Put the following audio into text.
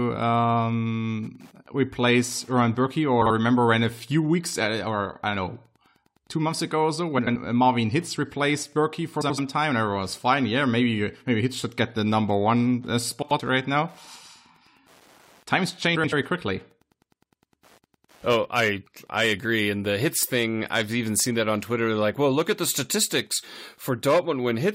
um, replace Ron Bürki. Or remember when a few weeks, uh, or I don't know, two months ago or so, when uh, Marvin Hitz replaced Bürki for some time, and everyone was fine. Yeah, maybe maybe Hitz should get the number one spot right now. Times change very quickly. Oh, I I agree. And the Hitz thing, I've even seen that on Twitter. Like, well, look at the statistics for Dortmund when Hitz